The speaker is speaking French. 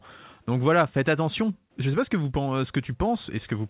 Donc voilà, faites attention. Je sais pas ce que, vous, ce que tu penses et ce que vous